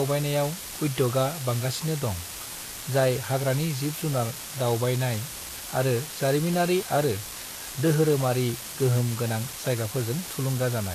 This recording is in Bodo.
दावबायनाय उद्योगआ बांगासिनो दं, जाय हाग्रानि जिब-जुनार दावबायनाय आरो जारिमिनारि आरो दोहोरोमारि गोहोम गोनां जायगाफोरजों थुलुंगाजानाय।